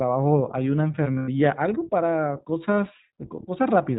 trabajo hay una enfermería, algo para cosas, co- cosas rápidas,